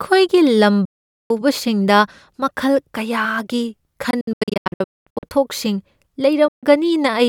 ꯑꯩꯈꯣꯏꯒꯤ ꯂꯝꯕꯥ ꯇꯧꯕꯁꯤꯡꯗ ꯃꯈꯜ ꯀꯌꯥꯒꯤ ꯈꯟꯕ ꯌꯥꯔꯕ ꯄꯣꯠꯊꯣꯛꯁꯤꯡ ꯂꯩꯔꯝꯒꯅꯤꯅ ꯑꯩ